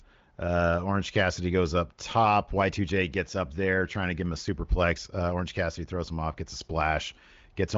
Uh, Orange Cassidy goes up top. Y2J gets up there, trying to give him a superplex. Uh, Orange Cassidy throws him off, gets a splash, gets